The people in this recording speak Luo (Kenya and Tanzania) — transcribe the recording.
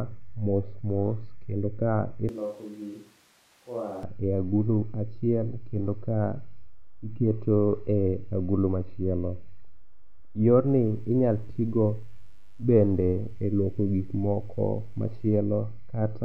mosmos kendo ka ilokogi koa e agulu achiel kendo ka iketo e agulu machielo. Yorni inyal tigo bende e luoko gikmoko machielo kata